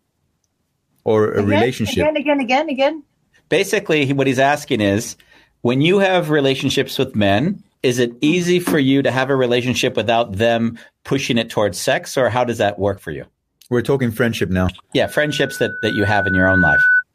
or a again, relationship again again again again basically what he's asking is when you have relationships with men is it easy for you to have a relationship without them pushing it towards sex or how does that work for you we're talking friendship now yeah friendships that that you have in your own life